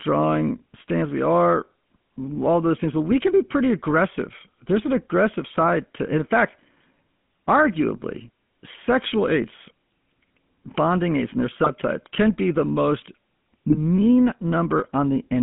withdrawing stance. We are all those things, but we can be pretty aggressive. There's an aggressive side to. in fact, arguably, sexual eights, bonding eights, and their subtype can be the most mean number on the